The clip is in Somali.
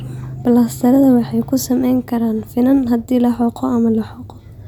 balastarrada waxay ku samayn karaan finan haddii la xoqo ama la xoqo.